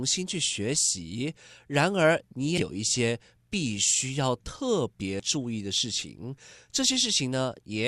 新去学习。然而，你也有一些必须要特别注意的事情。这些事情呢，也